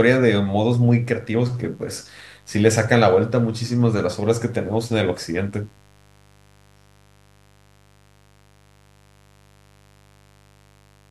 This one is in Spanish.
historia de modos muy creativos que, pues, sí le sacan la vuelta a muchísimas de las obras que tenemos en el occidente.